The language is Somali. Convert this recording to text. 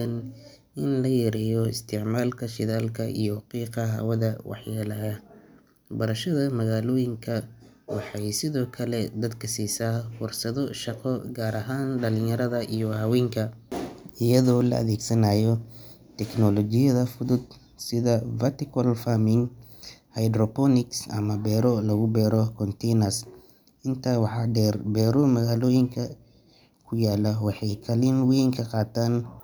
dhigan in la yareeyo isticmaalka shidaalka iyo qiiqa hawada waxyeeleeya. Berashada magaalooyinka waxay sidoo kale dadka siisaa fursado shaqo, gaar ahaan dhalinyarada iyo haweenka, iyadoo la adeegsanayo tignoolajiyada fudud sida vertical farming, hydroponics, ama beero lagu beero containers. Intaa waxaa dheer, beero magaalooyinka ku yaalla waxay kaalin weyn ka qaataan